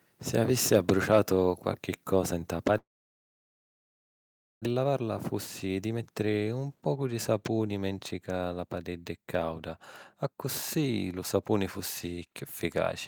Si avissi abbruciatu qualchi cosa nta la lavarla fussi di mèttiri un pocu di sapuni mentri ca la padedda è càuda, accussì lu sapuni fussi chiù efficaci.